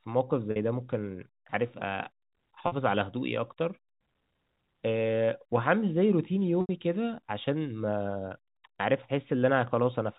في موقف زي ده ممكن عارف أ- احافظ على هدوئي اكتر أه وهعمل زي روتين يومي كده عشان ما عارف احس ان انا خلاص انا في